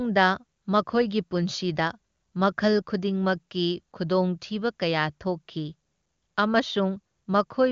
ꯃꯈꯣꯏꯒꯤ ꯄꯨꯟꯁꯤꯗ ꯃꯈꯜ ꯈꯨꯗꯤꯡꯃꯛꯀꯤ ꯈꯨꯗꯣꯡꯊꯤꯕ ꯀꯌꯥ ꯊꯣꯛꯈꯤ, ꯑꯃꯁꯨꯡ ꯃꯈꯣꯏꯕꯨ